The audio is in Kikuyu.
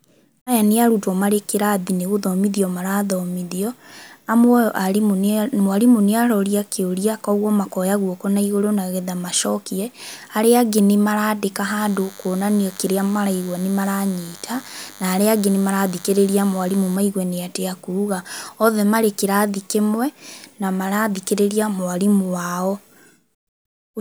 Aya nĩ arutwo marĩ kĩrathi, nĩ gũthomithio marathomithio. Amwe ao mwarimũ nĩ arorĩa kĩũria kwoguo makoya guoko na igũrũ nĩ getha macokie, arĩa angĩ nĩ marandĩka handũ kuonania kĩrĩa maraigua nĩ maranyita na arĩa angĩ nĩ marathikĩrĩria mwarimũ maigue nĩ atĩa akuga Othe marĩ kĩrathi kĩmwe na marathikĩrĩria mwarimũ wao.